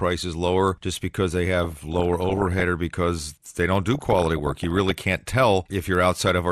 price is lower just because they have lower overhead or because they don't do quality work. You really can't tell if you're outside of our